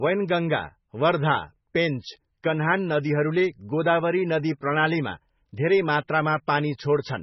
वैनगङ्गा, वर्धा, पेन्च, कन्हान नदीहरूले गोदावरी नदी प्रणालीमा धेरै मात्रामा पानी छोड्छन्।